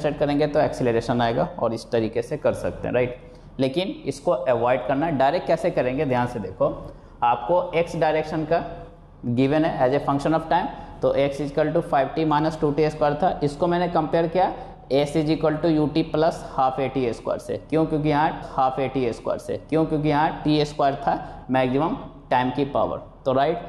करेंगे तो एक्सेलरेशन आएगा और इस तरीके से कर सकते हैं राइट लेकिन इसको अवॉइड करना डायरेक्ट कैसे करेंगे ध्यान से देखो आपको एक्स डायरेक्शन का गिवन है as a function of time तो x is equal to five t minus two t square था इसको मैंने कंपेयर किया s is equal to u t plus half a t square से क्यों क्योंकि यहाँ टी स्क्वायर था मैक्सिमम टाइम की पावर तो राइट